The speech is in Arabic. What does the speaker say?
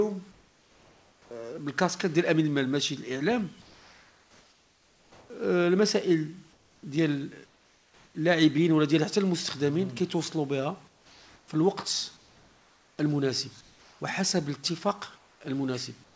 اليوم أه، بالكاسكات ديال امين المال ماشي الاعلام أه، المسائل ديال اللاعبين ولا ديال حتى المستخدمين كيتوصلوا بها في الوقت المناسب وحسب الاتفاق المناسب